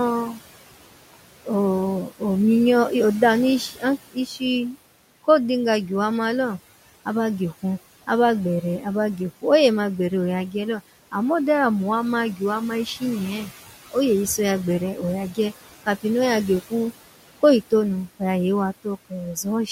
o-ominyo, odanu an-ishi ko dinga gyuwa ma lo, aba gekwu aba gbere, aba gekwu oye ma gbere oya gye lo amma odo ya muwama ya gyuwama ishi nye, oye yiso ya gbere oya gye kapi noya gekwu ko yi tounu, oya yewa took ya yoza ho